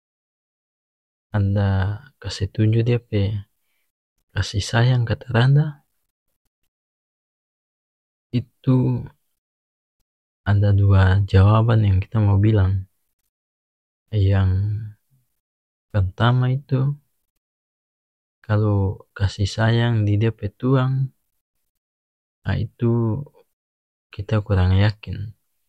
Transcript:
ada kase tunju dia pe kasih sayang ka tarada itu ada dua jawaban yang kita mo bilang yang pertama itu kalu kasih sayang di dia pe tuang a itu kita kurang yakin